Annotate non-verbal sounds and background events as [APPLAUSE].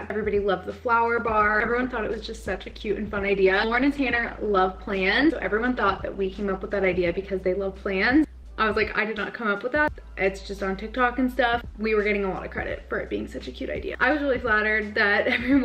Everybody loved the flower bar. Everyone thought it was just such a cute and fun idea. Lauren and Tanner love plans. So everyone thought that we came up with that idea because they love plans. I was like, I did not come up with that. It's just on TikTok and stuff. We were getting a lot of credit for it being such a cute idea. I was really flattered that [LAUGHS] everyone